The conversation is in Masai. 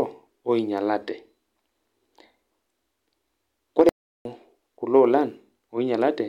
oinyalate. Kore kulo olan oinyalate,